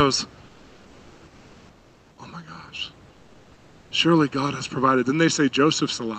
goes, Oh my gosh, surely God has provided. Then they say, Joseph's